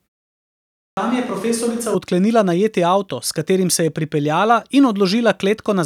Tam je profesorica odklenila najeti avto, s katerim se je pripeljala, in odložila kletko na